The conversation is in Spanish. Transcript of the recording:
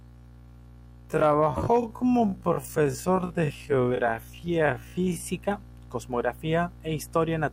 Trabajó como profesor de geografía física, cosmografía e historia